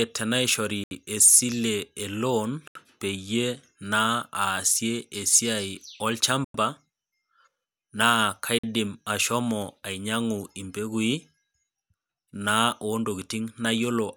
tenaishori esile eloan peyie naa aasie esiai olchamba naa kaidim ashomo ainyiangu impekui naa ontokitin nayiolo